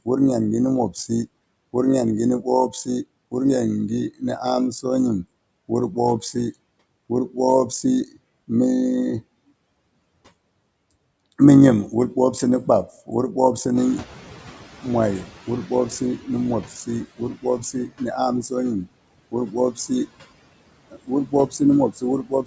wur nyangi ni mwopsi, wur nyangi ni dauni, wur nyangi ni maak, wur nyangi ni maak, wur nyangi ni nyangi, wur nyangi ni ɓwopsi, wur nyangi ni amsonyim, wur ɓwopsi, wur ɓwopsi ni- nyim, wur ɓwopsi ni kpab, wur ɓwopsi ni mwai, wur ɓwopsi ni mwopsi, wur ɓwopsi ni amsonyim, wur ɓwopsi, wur ɓwopsi ni mwopsi, wur ɓwopsi